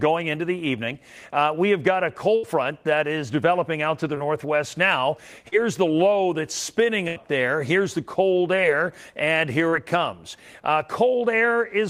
going into the evening. Uh, we have got a cold front that is developing out to the northwest now. Here's the low that's spinning up there. Here's the cold air, and here it comes. Uh, cold air is